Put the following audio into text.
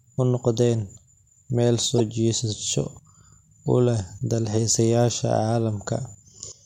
u noqdeen meel soo jiidasho u leh dalxiisayaasha caalamka.